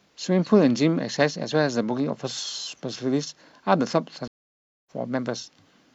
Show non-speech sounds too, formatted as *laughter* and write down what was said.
swimming pool and gym access as well as the booking of sports are the sub *unintelligible* for members